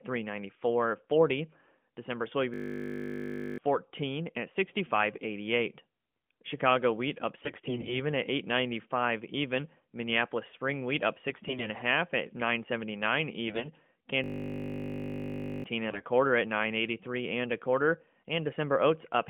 394.40. December soybean 14 at 65.88. Chicago wheat up 16 even at 895 even. Minneapolis spring wheat up 16 and a half at 979 even. Kansas 18 and a quarter at 983 and a quarter. And December oats up